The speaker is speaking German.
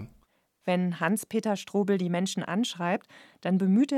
Wenn Hans-Peter Strobel die Menschen anschreibt, dann bemüht er